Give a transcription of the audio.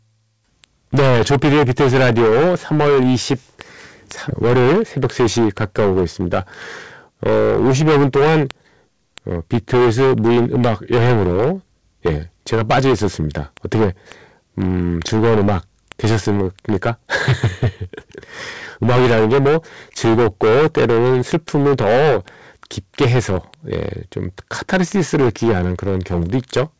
네, 조피디의 비틀스 라디오 3월 월요일 새벽 3시 가까우고 있습니다. 어, 50여 분 동안 어, 비틀스 무인 음악 여행으로 예, 제가 빠져 있었습니다. 어떻게 음, 즐거운 음악 되셨습니까? 음악이라는 게 뭐 즐겁고 때로는 슬픔을 더 깊게 해서 예, 좀 카타르시스를 느끼게 하는 그런 경우도 있죠.